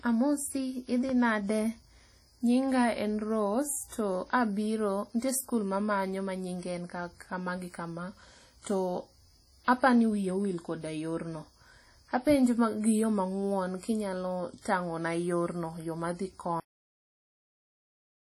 amosi idhi nade? Nyinga en Rose to abiro, ntie skul mamanyo ma nyinge en kama gi kama. To apani wiya owil koda yorno. Apenjo gi yo mang'uon kinyalo tang'ona yorno, yo madhi kono.